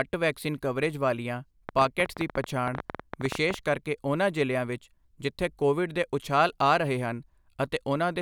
ਘੱਟ vaccine coverage ਵਾਲੀਆਂ pockets ਦੀ ਪਛਾਣ ਵਿਸ਼ੇਸ਼ ਕਰਕੇ ਉਹਨਾਂ ਜਿ਼ਲ੍ਹਿਆਂ ਵਿੱਚ ਜਿੱਥੇ ਕੋਵਿਡ ਦੇ ਉਛਾਲ ਆ ਰਹੇ ਹਨ ਅਤੇ ਉਹਨਾਂ ਦੇ